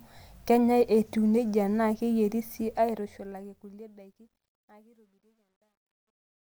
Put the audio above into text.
kenyae etiu neija naa keyieri sii aaitushulaki kulie daiki naa keitobirieki endaa naaijio salad.